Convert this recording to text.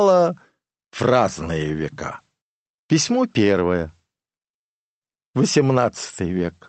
в разные века. Письмо первое. XVIII век.